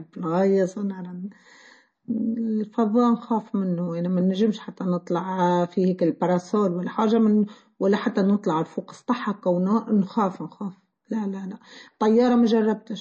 بالغايز و نرى ، الفظاء نخاف منه يعني منجمش حتى نطلع في هاكا الباراسور الحجر ولا حتى نطلع فوق سطاح كانهو نخاف نخاف لا لا طياره ماجربتش